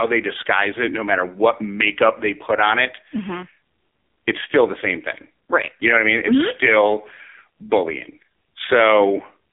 they disguise it, no matter what makeup they put on it. Mm-hmm it's still the same thing. Right. You know what I mean? It's mm-hmm. still bullying. So